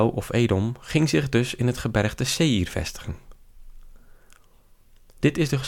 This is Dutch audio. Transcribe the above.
of Edom ging zich dus in het gebergte Seir vestigen. Dit is de